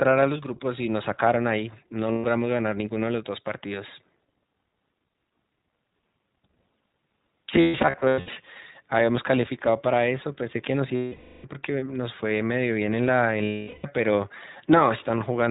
entrar a los grupos y nos sacaron ahí. No logramos ganar ninguno de los dos partidos. Sí, exacto, es, habíamos calificado para eso, pensé que nos iba porque nos fue medio bien en la, en pero no, están jugando